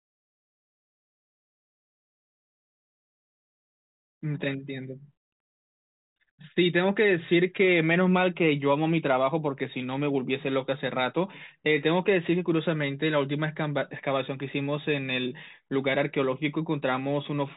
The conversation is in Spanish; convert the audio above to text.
Mm, Te entiendo. Sí, tengo que decir que menos mal que yo amo mi trabajo porque si no me volviese loca hace rato. Eh, tengo que decir que curiosamente la última escamba- excavación que hicimos en el lugar arqueológico encontramos unos